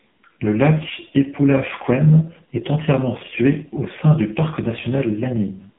Le lac Epulafquen est entièrement situé au sein du Parc national Lanín.